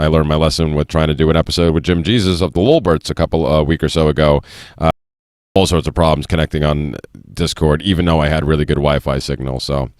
I learned my lesson with trying to do an episode with Jim Jesus of the Lulberts a couple a uh, week or so ago. Uh, all sorts of problems connecting on Discord, even though I had really good Wi-Fi signal. So